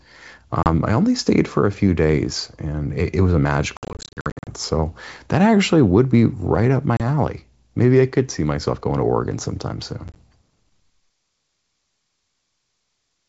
Um, I only stayed for a few days and it, it was a magical experience. So that actually would be right up my alley. Maybe I could see myself going to Oregon sometime soon.